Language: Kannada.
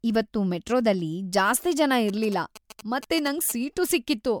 ಇವತ್ತು ಮೆಟ್ರೋದಲ್ಲಿ ಜಾಸ್ತಿ ಜನ ಇರ್ಲಿಲ್ಲ ಮತ್ತೆ ನಂಗ್ ಸೀಟೂ ಸಿಕ್ಕಿತ್ತು!